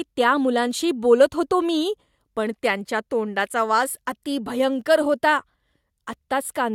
त्या मुलांशी बोलत होतो मी पण त्यांच्या तोंडाचा वास अति भयंकर होता. आत्ताच कांदे